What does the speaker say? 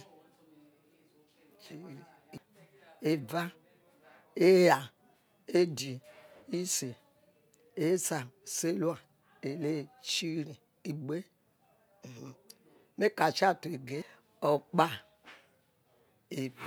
chire, igbe, eva, era, edge, ise, esa, serva, ere, chiri, igbe, he make i shout u egain, okpa, eva,